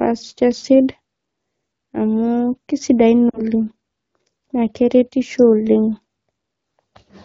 pasture seed amukisidain oleng na keretisho oleng